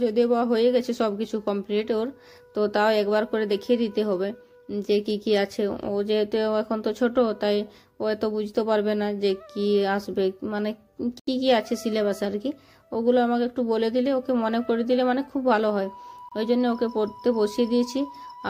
যদি বা হয়ে গেছে সব কিছু কমপ্লিট ওর তো তাও একবার করে দেখিয়ে দিতে হবে যে কি কি আছে ও যেহেতু এখন তো ছোট তাই ও এত বুঝতে পারবে না যে কি আসবে মানে কি কি আছে সিলেবাস আর কি ওগুলো আমাকে একটু বলে দিলে ওকে মনে করে দিলে মানে খুব ভালো হয় ওই জন্য ওকে পড়তে বসিয়ে দিয়েছি